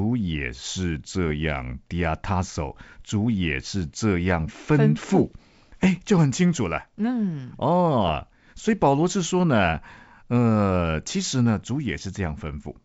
也是这样 d i a t a s o 主也是这样吩咐，哎，就很清楚了。嗯，哦，所以保罗是说呢，呃，其实呢，主也是这样吩咐